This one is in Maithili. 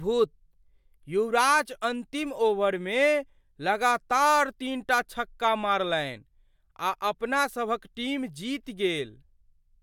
अद्भुत! युवराज अन्तिम ओवरमे लगातार तीनटा छक्का मारलनि आ अपना सभक टीम जीति गेल।